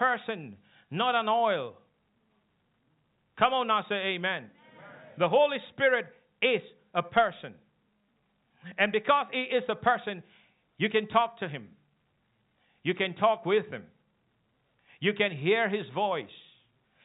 person, not an oil. Come on now, say amen. amen. The Holy Spirit is a person. And because He is a person, you can talk to Him, you can talk with Him, you can hear his voice.